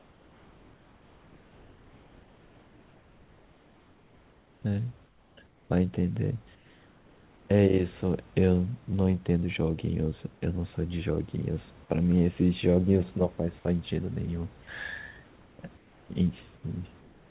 é, vai entender. É isso, eu não entendo joguinhos, eu não sou de joguinhos. Pra mim, esses joguinhos não faz sentido nenhum. Enfim,